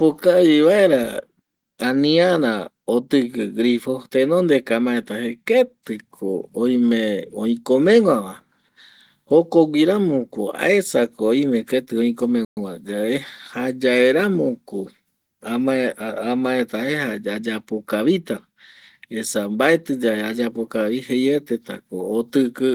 kavi vaera, aniara otɨkɨ grifo tenonde ko amaeta je ketɨ ko oime oikomegua va jokogui ramo ko aesa ko oime ketɨ oikomegua yae jayae ramo ko amae, amaeta je ayapokavita esa mbaetɨ yae ayapokavi jeiete ta ko otɨkɨ